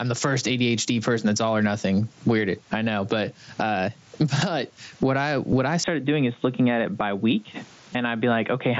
I'm the first ADHD person that's all or nothing. Weird, I know, but uh, but what I what I started doing is looking at it by week and I'd be like, okay,